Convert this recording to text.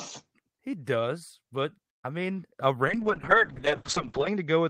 He, he does, but I mean, a ring wouldn't hurt. That some bling to go with